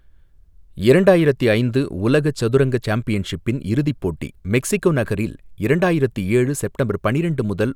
இரண்டாயிரத்து ஐந்து உலக சதுரங்க சாம்பியன்ஷிப்பின் இறுதிப் போட்டி மெக்சிகோ நகரில் இரண்டாயிரத்து ஏழு செப்டம்பர் பன்னிரண்டு முதல்